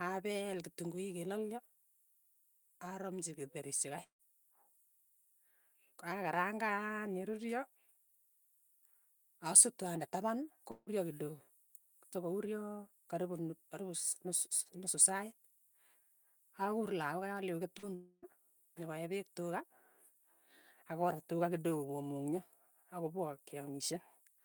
apeeel kitunguik yelalyo aramchi kitheri is chikai, akarangaan yeruryo asutu ande tapan kouryo kidogo, kotokouryoo karipu nu karipu ss nusu ss nusu sait, akuur lakok alei oketun nyokoee peek tuka, akorat tuka kidogo komung'yo, akopoa keamishe.